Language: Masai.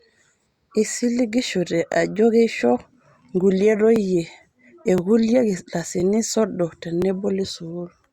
Eisiligishote ajo keisho nkulie toyie e kulie kilasini sodo teneboli sukuul